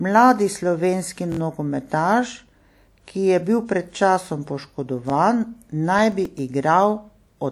Mladi slovenski nogometaš, ki je bil pred časom poškodovan, naj bi igral